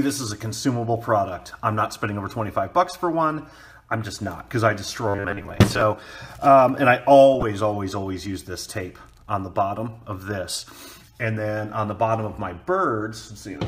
this is a consumable product. I'm not spending over 25 bucks for one. I'm just not, because I destroy them anyway. So, um, and I always, always, always use this tape on the bottom of this. And then on the bottom of my birds, let's see, let's